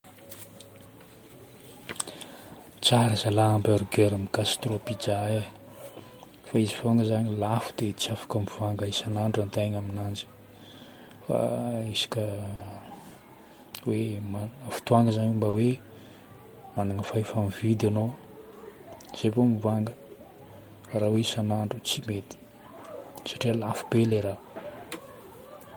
Tsara zalahy hamburgern'i Gastro Pizza e. Fa izy fôgna zagny lafo dia tsy afaka mivanga isan'andro antegna aminanjy. Fa isaka hoe magnana fotoagna zagny mba hoe magnana fahefa-mividy enao izay vo mivanga. Raha hoe isan'andro tsy mety satria lafo be ilay raha.